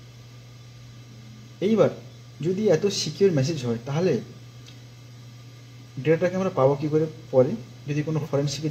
এইবার যদি এত সিকিওর মেসেজ হয় তাহলে ডেটাটাকে আমরা পাবো কী করে পরে যদি কোনো ফরেনসিকের